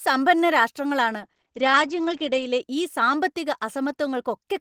സമ്പന്ന രാഷ്ട്രങ്ങളാണ് രാജ്യങ്ങൾക്കിടയിലെ ഈ സാമ്പത്തിക അസമത്വങ്ങൾക്കൊക്കെ